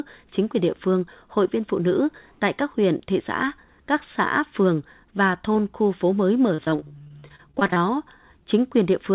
chính quyền địa phương, hội viên phụ nữ tại các huyện, thị xã, các xã, phường và thôn khu phố mới mở rộng. Qua đó, chính quyền địa